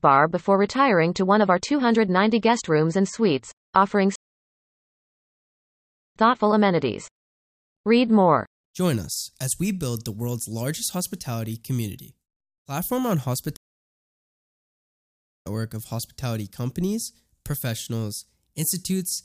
bar before retiring to one of our 290 guest rooms and suites, offering thoughtful amenities. Read more. Join us as we build the world's largest hospitality community. PlatformOnHospitality.com network of hospitality companies, professionals, institutes,